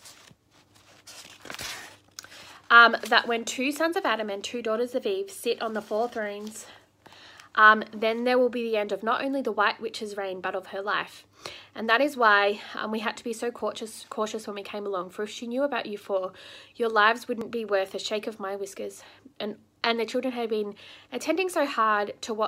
um, that when two sons of Adam and two daughters of Eve sit on the four thrones, um, then there will be the end of not only the White Witch's reign, but of her life. And that is why um, we had to be so cautious, cautious when we came along, for if she knew about you four, your lives wouldn't be worth a shake of my whiskers. And, and the children had been attending so hard to what